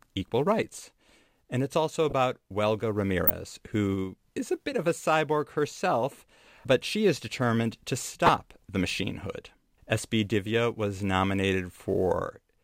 equal rights. And it's also about Welga Ramirez, who is a bit of a cyborg herself, but she is determined to stop the machinehood. SB Divya was nominated for